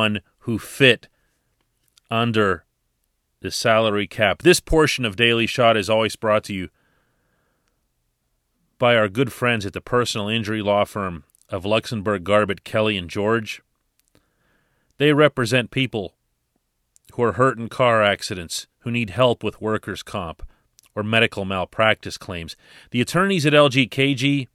one who fit under the salary cap. This portion of Daily Shot is always brought to you by our good friends at the personal injury law firm of Luxenberg, Garbett, Kelly, and George. They represent people who are hurt in car accidents, who need help with workers' comp or medical malpractice claims. The attorneys at LGKG